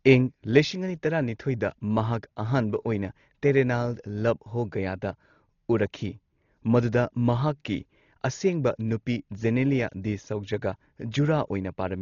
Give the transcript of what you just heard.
ꯏꯪ ꯂꯤꯁꯤꯡ ꯑꯅꯤ ꯇꯔꯥꯅꯤꯊꯣꯏꯗ, ꯃꯍꯥꯛ ꯑꯍꯥꯟꯕ ꯑꯣꯏꯅ ꯇꯦꯔꯦ ꯅꯥꯜ ꯂꯚ ꯍꯣ ꯒꯌꯥꯗ ꯎꯔꯛꯈꯤ, ꯃꯗꯨꯗ ꯃꯍꯥꯛꯀꯤ ꯑꯁꯦꯡꯕ ꯅꯨꯄꯤ ꯖꯦꯅꯦꯂꯤꯌꯥ ꯗꯤ ꯁꯣꯖꯥꯒ ꯖꯨꯔꯥ ꯑꯣꯏꯅ ꯄꯥꯔꯝꯃꯤ꯫